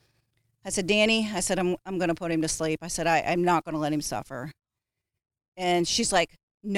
I said, Danny, I said, I'm I'm going to put him to sleep. I said, I, I'm not going to let him suffer. And she's like,